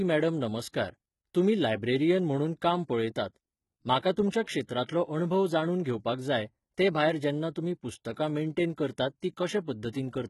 Madam नमस्कार. तुमी librarian म्हणून काम पळयतात. म्हाका तुमच्या क्षेत्रांतलो अणभव जाणून घेवपाक जाय, ते भायर जेन्ना तुमी पुस्तकां मेंटेन करतात तीं कशे पद्धतीन करतात?